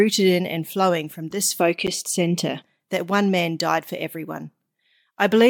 rooted in and flowing from this focused centre that one man died for everyone. I believe